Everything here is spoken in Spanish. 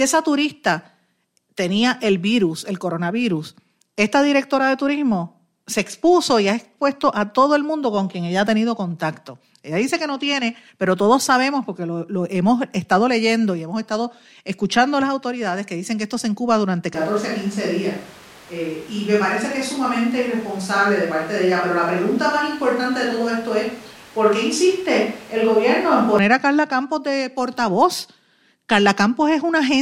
esa turista tenía el virus, el coronavirus, esta directora de turismo se expuso y ha expuesto a todo el mundo con quien ella ha tenido contacto. Ella dice que no tiene, pero todos sabemos, porque lo, hemos estado leyendo y hemos estado escuchando a las autoridades que dicen que esto se Cuba durante 14 a 15 días. Eh, y me parece que es sumamente irresponsable de parte de ella. Pero la pregunta más importante de todo esto es, ¿por qué insiste el gobierno en poner a Carla Campos de portavoz? Carla Campos es una